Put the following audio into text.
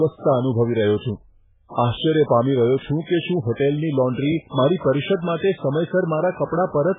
અસ્વસ્થતા અનુભવી રહ્યો છું, આશ્ચર્ય પામી રહ્યો છું કે શું હોટલની લોન્ડ્રી મારી પરિષદ માટે સમયસર મારા કપડાં પરત